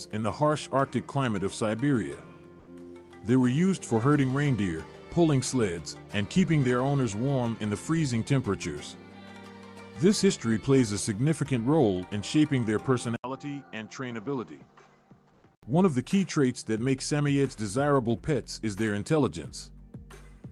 in the harsh Arctic climate of Siberia. They were used for herding reindeer, pulling sleds, and keeping their owners warm in the freezing temperatures. This history plays a significant role in shaping their personality and trainability. One of the key traits that makes Samoyeds desirable pets is their intelligence.